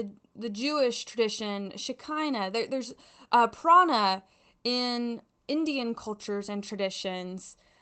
the Jewish tradition, Shekinah. There, there's uh, prana in Indian cultures and traditions.